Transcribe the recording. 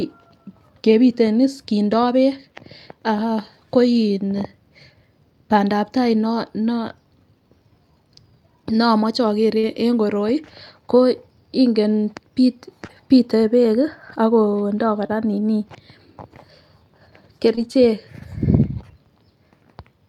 kepiten iss kindo beek ko in pandap tai nebo neomoche oker en koroi ko ingen pite beek kii ako ndo Koraa nini kerichek